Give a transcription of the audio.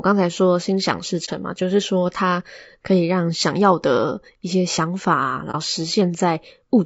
刚才说心想事成嘛，就是说它可以让想要的一些想法，然后实现在物